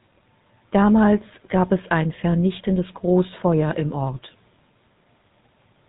Damals gab es ein vernichtendes Großfeuer im Ort.